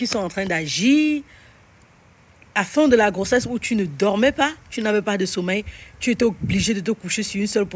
qui sont en train d'agir, à fond de la grossesse où tu ne dormais pas, tu n'avais pas de sommeil, tu étais obligé de te coucher sur une seule